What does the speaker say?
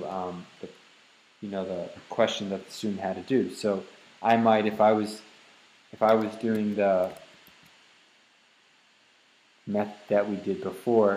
um, the, you know, the question that the student had to do. So I might, if I was, if I was doing the method that we did before